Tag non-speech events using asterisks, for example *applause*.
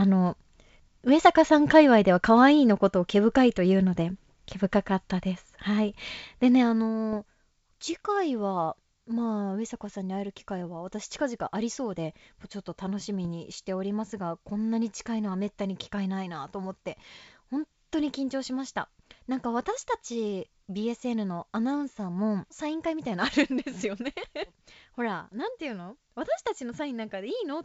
あの上坂さん界隈では可愛いのことを毛深いというので毛深かったですはいでねあの次回はまあ上坂さんに会える機会は私近々ありそうでちょっと楽しみにしておりますがこんなに近いのはめったに機会ないなと思って本当に緊張しましたなんか私たち BSN のアナウンサーもサイン会みたいなのあるんですよね *laughs* ほら、なんていうの私たちのサインなんかでいいのっ